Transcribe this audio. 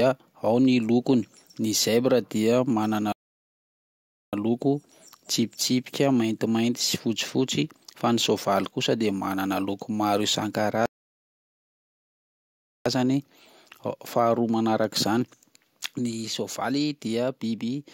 ao ny lokony ny zebra dia manana loko tsipitsipika maintimainty sy fotsifotsy fa soavaly kosa dia manana loko maro isan-karazany, faharoa manaraka izany ny soavaly dia biby